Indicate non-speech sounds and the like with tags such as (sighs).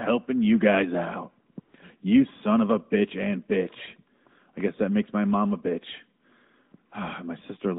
helping you guys out. You son of a bitch and bitch. I guess that makes my mom a bitch." (sighs) my sister-in-law,